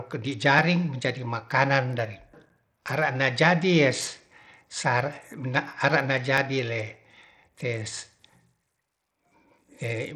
di jaring menjadi makanan dari ara na jadi. ara na jadi le